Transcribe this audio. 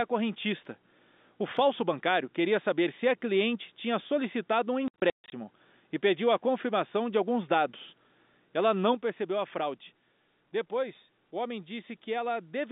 é correntista. O falso bancário queria saber se a cliente tinha solicitado um empréstimo e pediu a confirmação de alguns dados. Ela não percebeu a fraude. Depois, o homem disse que ela deveria,